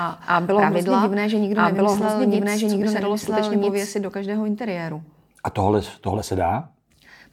pravidla. A bylo hrozně divné, že nikdo nevymyslel nic, co by se dalo skutečně pověsit do každého interiéru. A tohle, tohle se dá?